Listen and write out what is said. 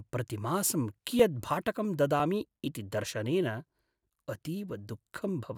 प्रतिमासं कियत् भाटकं ददामि इति दर्शनेन अतीव दुःखं भवति।